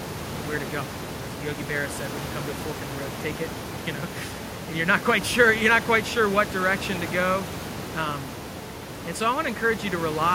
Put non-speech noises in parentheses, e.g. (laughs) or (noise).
where to go. You know, as Yogi Berra said, when you come to a fork in the road, take it, (laughs) you know, and you're not quite sure, you're not quite sure what direction to go. Um, and so I want to encourage you to rely